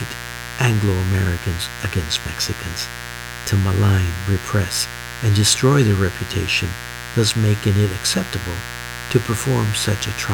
Anglo Americans against Mexicans, to malign, repress, and destroy their reputation, thus making it acceptable to perform such